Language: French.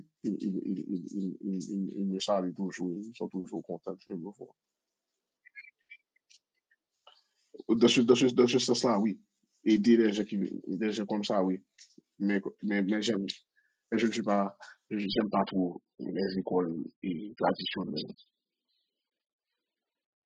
ils il, il, il, il, il, il me saluent toujours, ils sont toujours contents de me voir. Dans ce, dans ce, dans ce sens-là, oui. Aider les gens, qui, des gens comme ça, oui. Mais, mais, mais j'aime, mais je ne suis pas, j'aime pas trop les écoles et traditionnelles.